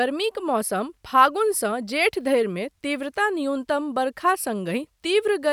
गर्मीक मौसम फागुनसँ जेठधरि मे तीव्रता न्यूनतम वर्षा सङ्गहि तीव्र